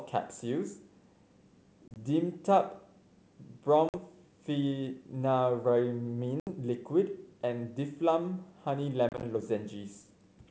Capsules Dimetapp Brompheniramine Liquid and Difflam Honey Lemon Lozenges